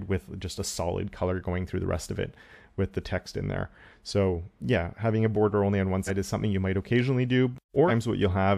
with just a solid color going through the rest of it with the text in there. So yeah, having a border only on one side is something you might occasionally do, or sometimes what you'll have